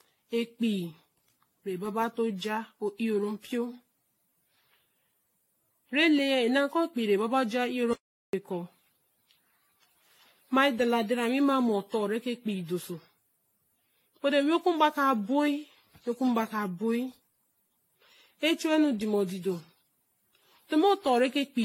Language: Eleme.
epeii re baba too ja o ē ōro npio re nee ya na koo epeii re baba ja e oro be kōo mare dalah wei ma mo oton re ke epeii dor so buti owi ku mba kāa boyim owi ka mba ka boyin echu wa nu do ma di do, ti ma ton re epeii